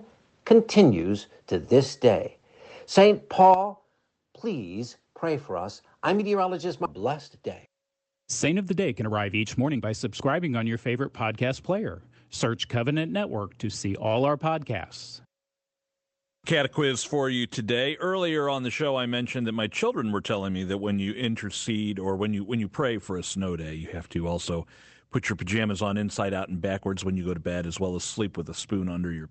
continues to this day. St. Paul, please pray for us. I'm meteorologist Mike blessed day. Saint of the Day can arrive each morning by subscribing on your favorite podcast player. Search Covenant Network to see all our podcasts. Cat quiz for you today. Earlier on the show, I mentioned that my children were telling me that when you intercede or when you when you pray for a snow day, you have to also put your pajamas on inside out and backwards when you go to bed, as well as sleep with a spoon under your